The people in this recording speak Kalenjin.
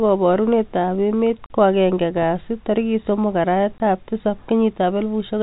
kabarunet ab emet ko agenge kasi 03/7/2019